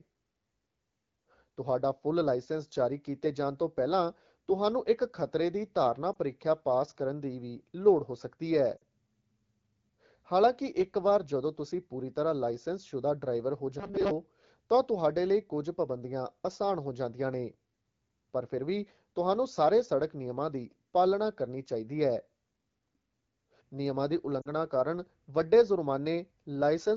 ਤੁਹਾਡਾ ਫੁੱਲ ਲਾਇਸੈਂਸ ਜਾਰੀ ਕੀਤੇ ਜਾਣ ਤੋਂ ਪਹਿਲਾਂ ਤੁਹਾਨੂੰ ਇੱਕ ਖਤਰੇ ਦੀ ਧਾਰਨਾ ਪ੍ਰੀਖਿਆ ਪਾਸ ਕਰਨ ਦੀ ਵੀ ਲੋੜ ਹੋ ਸਕਦੀ ਹੈ ਹਾਲਾਂਕਿ ਇੱਕ ਵਾਰ ਜਦੋਂ ਤੁਸੀਂ ਪੂਰੀ ਤਰ੍ਹਾਂ ਲਾਇਸੈਂਸ ਸ਼ੁਦਾ ਡਰਾਈਵਰ ਹੋ ਜਾਂਦੇ ਹੋ ਤਾਂ ਤੁਹਾਡੇ ਲਈ ਕੁਝ ਪਾਬੰਦੀਆਂ ਆਸਾਨ ਹੋ ਜਾਂਦੀਆਂ ਨੇ ਪਰ ਫਿਰ ਵੀ ਤੁਹਾਨੂੰ ਸਾਰੇ ਸੜਕ ਨਿਯਮਾਂ ਦੀ ਪਾਲਣਾ ਕਰਨੀ ਚਾਹੀਦੀ ਹੈ ਨਿਯਮਾਂ ਦੀ ਉਲੰਘਣਾ ਕਾਰਨ ਵੱਡੇ ਜੁਰਮਾਨੇ ਲਾਇਸੈਂਸ